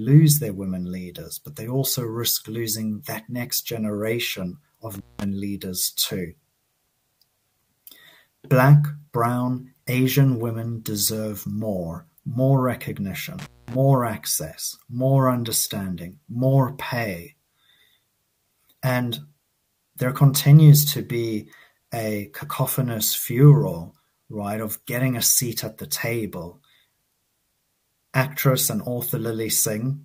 lose their women leaders, but they also risk losing that next generation of women leaders too. Black, brown, Asian women deserve more, more recognition, more access, more understanding, more pay. And there continues to be a cacophonous furor, right, of getting a seat at the table. Actress and author Lilly Singh,